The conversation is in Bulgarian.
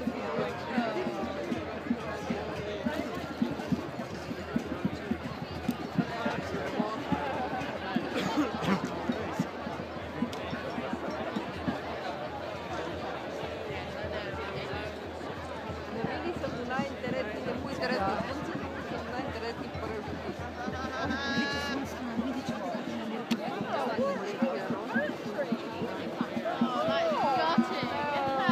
который